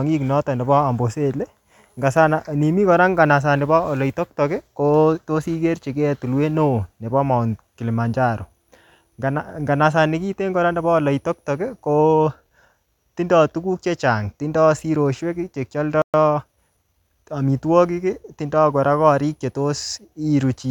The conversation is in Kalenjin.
tiongik noto nebo Amboseli. Nimi kora nganasani bo Oleitoktok ko tos igerchige tulwet neo nebo Mt. Kilimanjaro. Nganasani kiten kora nebo Oleitoktok ko tindo tuguk che chang. Tindo sirosiek che kialdo amitwogik, tindo kora korik chetos iru